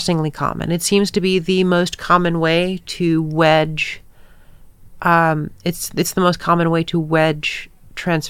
common. It seems to be the most common way to wedge. Um, it's it's the most common way to wedge